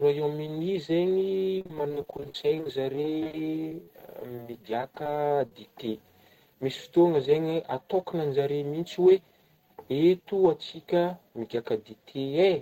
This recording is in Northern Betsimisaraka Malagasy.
Royaume-Uni zegny managna kolontsaigna zare eh migaka dite ,misy fotoagna zegny atôkagna zare mintsy hoe eto antsika migaka dite eh